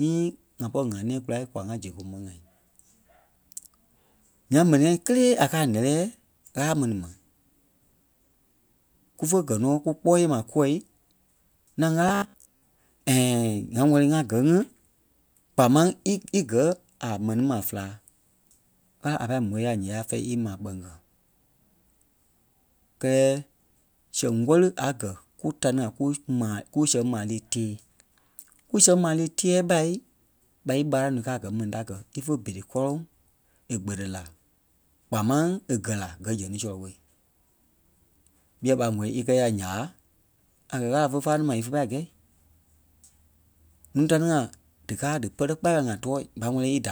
nyii ŋa pɔri ŋa nɛ̃ɛ kula kwa ŋa gikomo-ŋa. Nyaŋ m̀ɛnii ŋa kélee a káa a lɛ́lɛɛ Ɣâla mɛni mai. Kufe gɛ nɔ kúkpɔɔi nyêei ma kuwɔ̂i ńâŋ Ɣâla ŋa ŋwɛ́li ŋa gɛ ŋí kpaa máŋ í- í gɛ a mɛni maa fela. Ɣâla a pâi mói ya nyɛɛ ya fɛ̂ɛ ímaa kpɛŋ kɛ. Kɛlɛ sɛŋ wɛli a gɛ̀ ku ta ní ŋai ku maa- kú sɛŋ maa lîi tee. Kú seŋ maa lîi téɛɛ ɓa, ɓa ímaraŋ nuu kaa gɛ mɛni da gɛ́ ífe berei kɔlɔŋ gbɛ̀tɛ la kpaa máŋ é gɛ la gɛ́ zɛŋ tí sɔlɔ ɓo. ɓîɛ ɓa wɛli íkɛ yɛ̂ nyaa íkɛ Ɣâla fé fàa tí maa ífe pâi gɛ̂i. Núu ta ní ŋai díkaa dí pɛrɛ kpaya kpaya ŋai tɔɔ ɓa wɛli í da